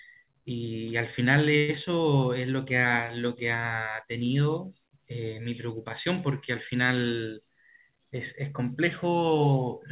Y al final eso es lo que ha, lo que ha tenido eh, mi preocupación, porque al final Es, es complejo